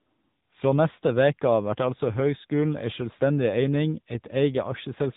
Frå neste veke av vert altså høgskulen ei sjølvstendig eining, eit eige aksjeselskap